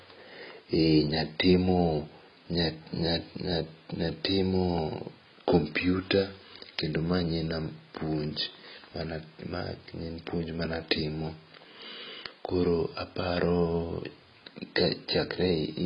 ne atimo ne atimo kompyuta kendo mano ne en puonj ma ne atimo koro aparo chakre